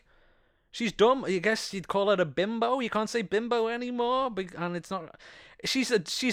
she's dumb. I guess you'd call her a bimbo. You can't say bimbo anymore, and it's not. She's a she's